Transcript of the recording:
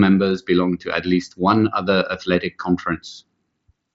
members belong to at least one other athletic conference.